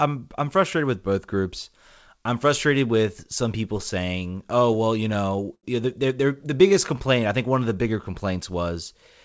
I'm, I'm frustrated with both groups. I'm frustrated with some people saying, "Oh, well, you know, they're, they're, the biggest complaint. I think one of the bigger complaints was